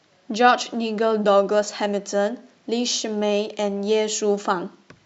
George Nigel Douglas Hamilton Lee Shermay and Ye Shufang